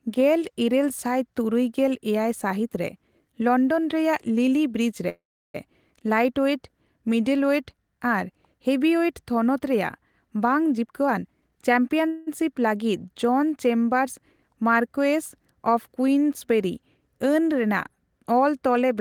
ᱜᱮᱞ ᱤᱨᱟᱹᱞ ᱥᱟᱭ ᱛᱩᱨᱩᱭ ᱜᱮᱞ ᱮᱭᱟᱭ ᱥᱟᱹᱦᱤᱛ ᱨᱮ ᱞᱚᱱᱰᱚᱱ ᱨᱮᱭᱟᱜ ᱞᱤᱞᱤ ᱵᱨᱤᱡᱽ ᱨᱮ ᱞᱟᱭᱤᱴᱳᱭᱮᱴ, ᱢᱤᱰᱚᱞᱳᱭᱮᱴ ᱟᱨ ᱦᱮᱵᱷᱤᱳᱭᱮᱴ ᱛᱷᱱᱚᱛ ᱨᱮᱭᱟᱜ ᱵᱟᱝ ᱡᱤᱵᱽᱠᱟᱹᱣᱟᱱ ᱪᱟᱢᱯᱤᱭᱚᱱᱥᱤᱯ ᱞᱟᱜᱤᱫ John Chambers Marquess of Queensberry ᱟᱹᱱ ᱨᱮᱱᱟᱜ ᱚᱞᱼᱛᱚᱞ ᱮ